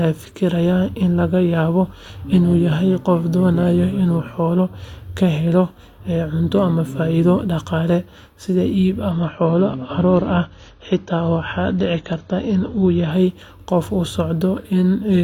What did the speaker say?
fekerayaa in laga yaabo in uu yahay qof doonaya in uu xoolaha ka helo cunto ama faa’iido dhaqaale sida iibin ama xoolo aroor ah xitaa waxaa dhici karta in uu yahay qof u socda in